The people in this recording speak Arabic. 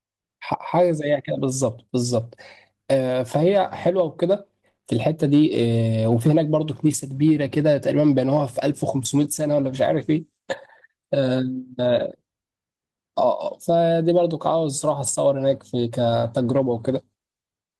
ح- حاجة زيها كده بالظبط بالظبط آه، فهي حلوة وكده في الحتة دي آه، وفي هناك برضو كنيسة كبيرة كده تقريبا بنوها في 1500 سنة ولا مش عارف ايه اه آه، آه، فدي برضو عاوز راح اتصور هناك في كتجربة وكده